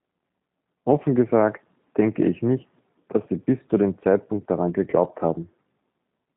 Offen gesagt, denke ich nicht, dass sie bis zu dem Zeitpunkt daran geglaubt haben.